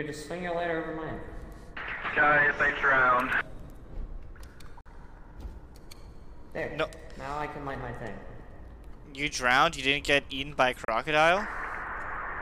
just swing your lighter over mine. Guys, I drowned. There. No. Now I can light my thing. You drowned? You didn't get eaten by a crocodile?